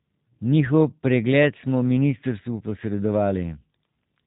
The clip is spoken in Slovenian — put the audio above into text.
Njihov pregled smo ministrstvu posredovali.